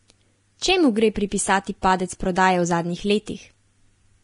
Čemu gre pripisati padec prodaje v zadnjih letih?